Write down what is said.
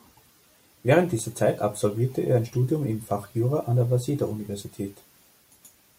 Während dieser Zeit absolvierte er ein Studium im Fach Jura an der Waseda Universität.